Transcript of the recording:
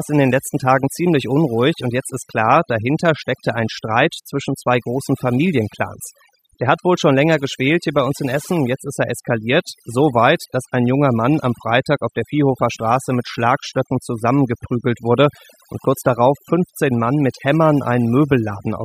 es in den letzten Tagen ziemlich unruhig und jetzt ist klar, dahinter steckte ein Streit zwischen zwei großen Familienclans. Der hat wohl schon länger geschwelt hier bei uns in Essen, jetzt ist er eskaliert, so weit, dass ein junger Mann am Freitag auf der Viehhofer Straße mit Schlagstöcken zusammengeprügelt wurde und kurz darauf 15 Mann mit Hämmern einen Möbelladen